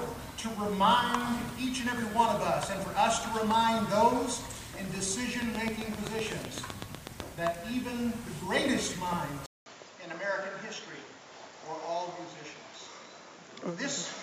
to remind each and every one of us, and for us to remind those in decision-making positions that even the greatest minds in American history were all musicians. This